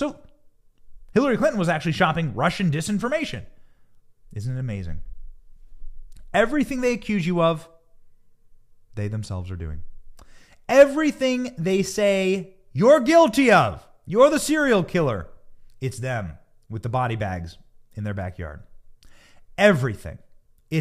So Hillary Clinton was actually shopping Russian disinformation. Isn't it amazing? Everything they accuse you of, they themselves are doing. Everything they say you're guilty of, you're the serial killer, it's them with the body bags in their backyard. Everything.